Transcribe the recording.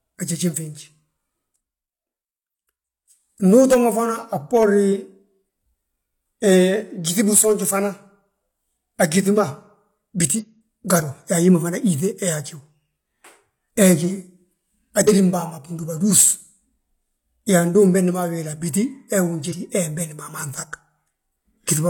a jéjin fiinj. Ndu utoo mo fana a bboorin, gyíŧi bisoonji ma a gyíŧi ma bíti gadu, yaa hi ma fana yíŧe hee hi agíw. Hee gí atédim bàa ma bindúbadus, yaa ndu umbesndi mo awéla, bíti hee hi unjédi hee bédima amanan ŧag. Gyíŧi ma